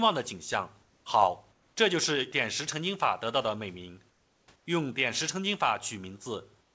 旺的景象。好，这就是“点石成金法”得到的美名。用“点石成金法”取名字，